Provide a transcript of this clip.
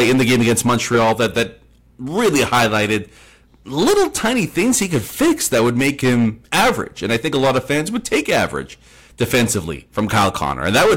in the game against Montreal that that really highlighted little tiny things he could fix that would make him average. And I think a lot of fans would take average defensively from Kyle Connor. And that would